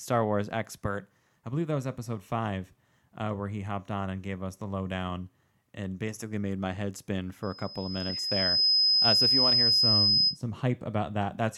Star Wars expert. I believe that was episode five, uh, where he hopped on and gave us the lowdown, and basically made my head spin for a couple of minutes there. Uh, so if you want to hear some some hype about that, that's